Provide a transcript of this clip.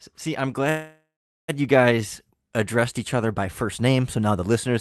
See, I'm glad you guys addressed each other by first name, so now the listeners